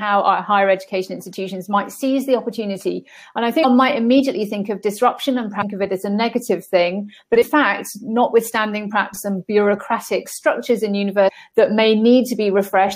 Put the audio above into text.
how our higher education institutions might seize the opportunity. And I think one might immediately think of disruption and perhaps think of it as a negative thing, but fact, notwithstanding perhaps some bureaucratic structures in universities that may need to be refreshed,